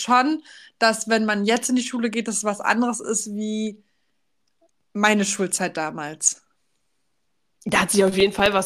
schon, dass wenn man jetzt in die Schule geht, das was anderes ist wie meine Schulzeit damals. Da hat sich auf jeden Fall was